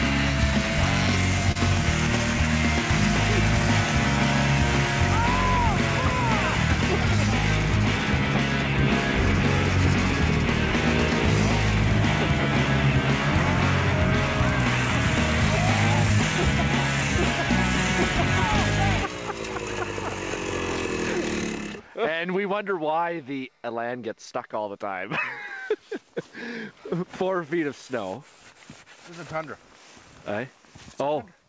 and we wonder why the Elan gets stuck all the time. Four feet of snow. This is a tundra. Eh? oh,